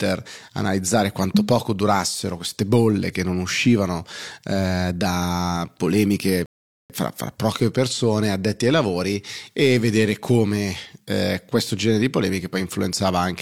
analizzare quanto poco durassero queste bolle che non uscivano eh, da polemiche fra, fra poche persone addetti ai lavori e vedere come eh, questo genere di polemiche poi influenzava anche